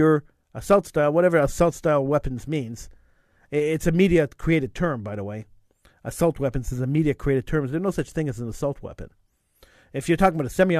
your assault style, whatever assault style weapons means. It's a media created term, by the way. Assault weapons is a media created term. There's no such thing as an assault weapon. If you're talking about a semi